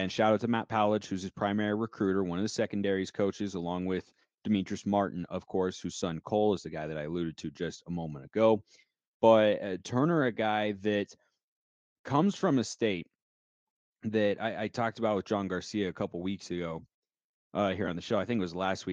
shout out to Matt Powledge, who's his primary recruiter, one of the secondaries coaches, along with Demetrice Martin, of course, whose son Cole is the guy that I alluded to just a moment ago. But uh, Turner, a guy that comes from a state that I, I talked about with John Garcia a couple weeks ago uh, here on the show. I think it was last